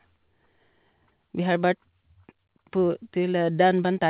Vi har vært på til Daanbantayan.